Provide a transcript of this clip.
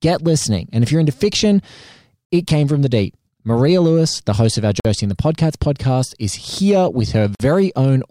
Get listening. And if you're into fiction, it came from the deep. Maria Lewis, the host of our Josie and the Podcasts podcast, is here with her very own